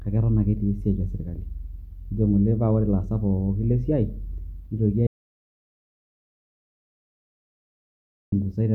,kake eton ake etii esiai esirkali. Nejo ng'ole ore laasak pookin le siai, netoki pichungusai